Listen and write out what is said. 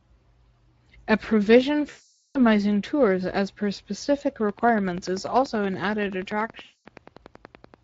A provision customising tours as per specific requirements is also an added attraction.